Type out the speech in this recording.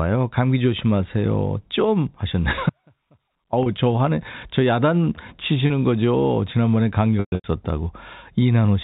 봐요. 감기 조심하세요. 좀 하셨네요. 아우, 저 화내, 저 야단 치시는 거죠. 지난번에 감기 걸렸었다고. 이난호